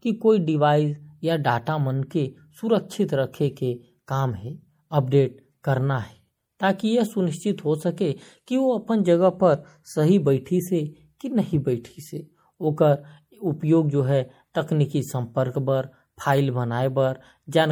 ले जादा डिवाइस म डाटा ल सुसंगत रखना हे। सिंकिंग ले डाटा ल उही तरीका ले अपडेट करे जा सकत हे। सिंक के संग कोनो भी डिवाइस म डाटा देखे